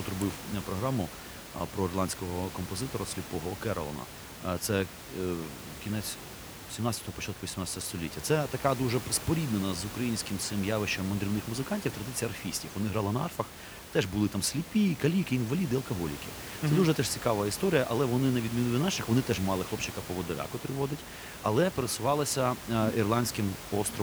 тут робив програму про ірландського композитора сліпого Керолона. Це кінець 17-го, початку 18 століття. Це така дуже споріднена з українським цим явищем мандрівних музикантів. Традиція арфістів. Вони грали на арфах, теж були там сліпі, каліки, інваліди, алкоголіки. Це дуже теж цікава історія, але вони, на відміну від наших, вони теж мали хлопчика поводиря, котрий водить, але пересувалися е, ірландським островом